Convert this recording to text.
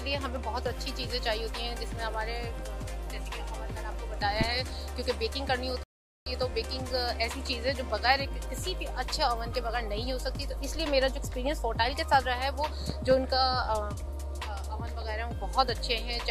लिए हमें बहुत अच्छी चीज़ें चाहिए होती हैं जिसमें हमारे बताया है क्योंकि बेकिंग करनी होती है तो बेकिंग ऐसी चीज़ है जो बगैर किसी भी अच्छे ओवन के बगैर नहीं हो सकती तो इसलिए मेरा जो एक्सपीरियंस फोटाइल के साथ रहा है वो जो उनका ओवन वगैरह वो बहुत अच्छे हैं